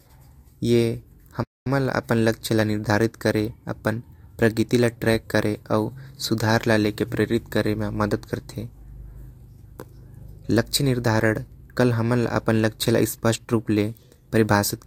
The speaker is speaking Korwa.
हमन अपन लक्ष्य निर्धारण करे अपन प्रगति ला ट्रेक करें अउ। सुधार करे में मदद करथे लक्ष्य निर्धारण के परिभाषित